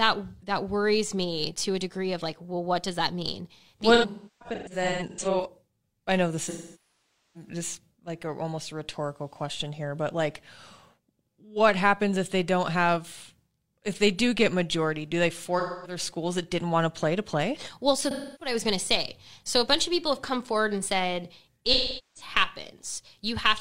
that that worries me to a degree of like, well, what does that mean? The- what what happens then? So I know this just like a, almost a rhetorical question here, but like, what happens if they don't have if they do get majority, do they force schools that didn't want to play to play? Well, so was going to say. So a bunch of people have come forward and said, happens, you have